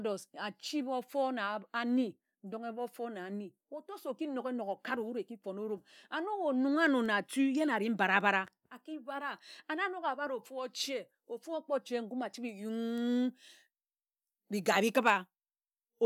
achi ba ofo na eni doghe ka ofor na eni ye oto se oki nok enok okare wud eki fon orum and onok onon̄g āno na ātu ye na ari m'bara bara aki bara and anok abara ofu oche ofu ȯgbo che ngum achibe yum mbi tad îkiba